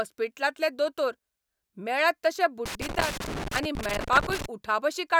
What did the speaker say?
हॉस्पिटलांतले दोतोर, मेळत तशे बुड्डितात आनी मेळपाकूय उठाबशी